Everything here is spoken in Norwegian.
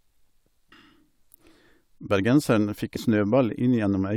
Bergenseren fikk snøball inn gjennom